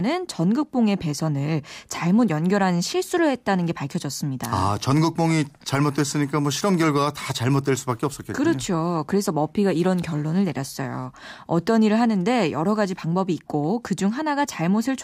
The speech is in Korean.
하는 전극봉의 배선을 잘못 연결 절절한 실수를 했다는 게 밝혀졌습니다. 아전극봉이 잘못됐으니까 뭐 실험 결과가 다 잘못될 수밖에 없었겠군요. 그렇죠. 그래서 머피가 이런 결론을 내렸어요. 어떤 일을 하는데 여러 가지 방법이 있고 그중 하나가 잘못을